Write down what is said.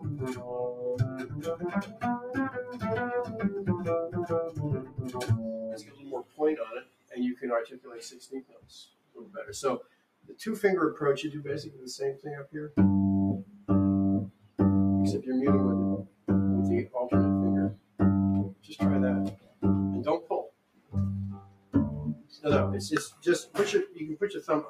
get a little more point on it, and you can articulate 16th notes a little better. So the two finger approach, you do basically the same thing up here. No, no, it's, it's just put your, you can put your thumb